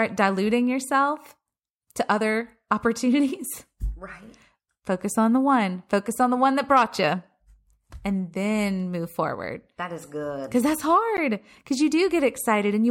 diluting yourself to other opportunities, right? Focus on the one, focus on the one that brought you. And then move forward. That is good. Because that's hard. Because you do get excited and you